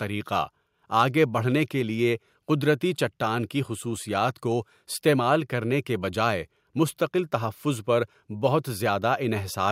طریقہ، آگے بڑھنے کے لیے قدرتی چٹان کی خصوصیات کو استعمال کرنے کے بجائے مستقل تحفظ پر بہت زیادہ انحصار